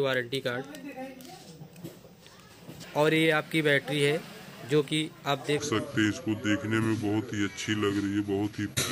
warranty card और ये आपकी बैटरी है जो कि आप देख सकते हैं इसको देखने में बहुत ही अच्छी लग रही है बहुत ही प्यारी